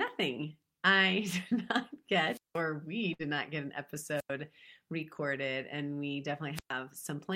nothing. I did not get, or we did not get, an episode recorded, and we definitely have some